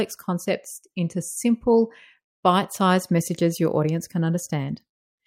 concepts into simple, bite sized messages your audience can understand.